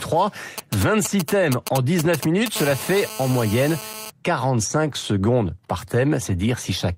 3. 26 thèmes en 19 minutes, cela fait en moyenne 45 secondes par thème, c'est dire si chacun